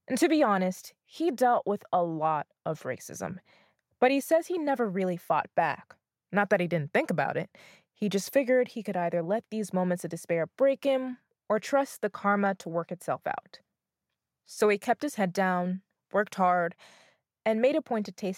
And to be honest, he dealt with a lot of racism. But he says he never really fought back. Not that he didn't think about it, he just figured he could either let these moments of despair break him or trust the karma to work itself out. So he kept his head down, worked hard, and made a point to taste